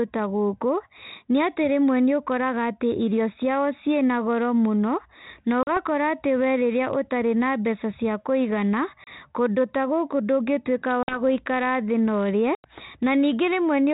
ta gũkũ, nĩ ũkoraga atĩ irio ciao cina goro mũno, na ũgakora rĩrĩa we ũtarĩ na mbeca cia kũigana, kũndũ ta gũkũ ndũgĩtwĩka gũikara thĩ na ũrĩe, na ningĩ rĩmwe nĩ